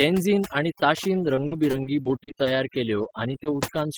तेन्झीन आनी ताशीन रंगबिरंगी बोटी तयार केल्यो आनी त्यो उदकांत